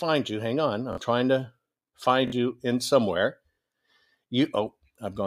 find you. Hang on. I'm trying to find you in somewhere. You oh, I've gone